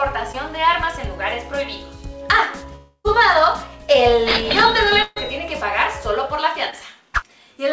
de armas en lugares prohibidos. Ah, sumado el millón de dólares que tiene que pagar solo por la fianza. Y en